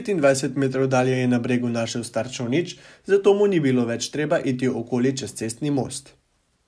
Petindvajset metrov dalje je na bregu našel star čolnič, zato mu ni bilo več treba iti okoli čez cestni most.